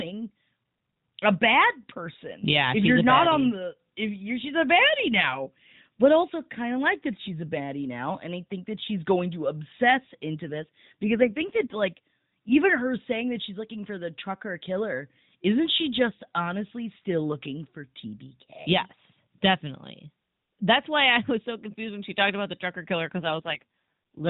a bad person. Yeah, if you're not baddie. on the if you're she's a baddie now. But also kind of like that she's a baddie now, and I think that she's going to obsess into this because I think that like even her saying that she's looking for the trucker killer, isn't she just honestly still looking for TBK? Yes, definitely. That's why I was so confused when she talked about the trucker killer because I was like,